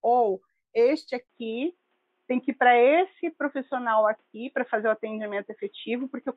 Ou este aqui tem que ir para esse profissional aqui para fazer o atendimento efetivo, porque o